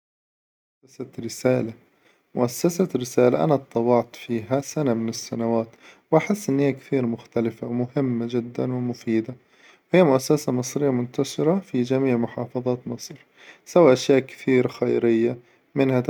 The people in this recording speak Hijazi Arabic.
اسمها مؤسسة رسالة، مؤسسة رسالة أنا اطوعت فيها سنة من السنوات، وأحس إنها كثير مختلفة، ومهمة جدا ومفيدة، هي مؤسسة مصرية منتشرة في جميع محافظات مصر، تسوي أشياء كثيرة خيرية منها: